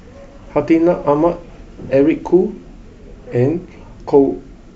Hartinah Ahmad Eric Khoo and Koeh